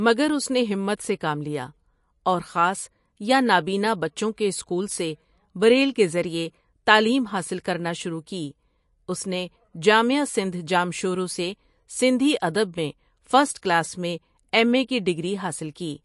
مگر اس نے ہمت سے کام لیا اور خاص یا نابین بچوں کے اسکول میں سے بریل کے ذريعي تعليم حاصل کرنا شروع کی اس نے جامعہ سندھ جامشورو سے سندھی ادب میں فرسٹ کلاس میں ایم اے کی ڈگری حاصل کی ۔